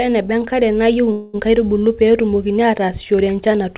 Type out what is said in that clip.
eneba enkare nayieu inkaitubulupee etumokini aatasishore echan